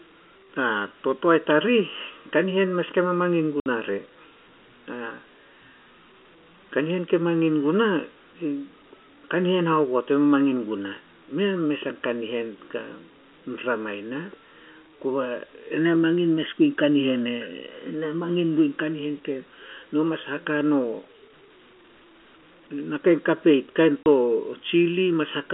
To toae tarih, kanihen mes ke mamangin guna re. Kanihen ke mangin guna, in kanihen haobot e mamangin guna. Mei a mes in kanihen ka rama i na. Koba, ena mangin mes gun kanihen na mangin gun kanihen ke, no mas haka no, naka in kapeit. Kain to tsili mas haka